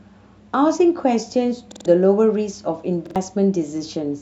asking questions to the lower risk of investment decisions